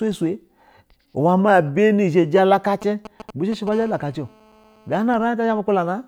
suyi uwa ma bani jalakaci bi shi ba jalakaci agana na urin ata bu zha ma bu kulana kulana